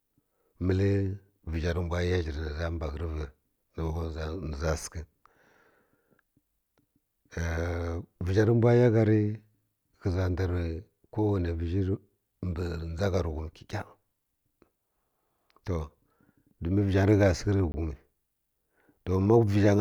məl vəzhi rə mbw ya zhi rə rə rə mbaghərəvi ni ba səkə vəzhi rə mbw ya gha rə ghə za nda ko wane vəzhi rə mbə dʒa gha rə ghum kəkah to domin vənyi rə gha səkə rə ghum to ma vəzi